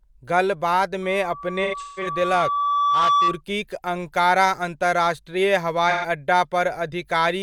गल बादमे अपने छोरि देलक आ तुर्कीक अङ्कारा अंतरराष्ट्रीय हवाइ अड्डा पर अधिकारी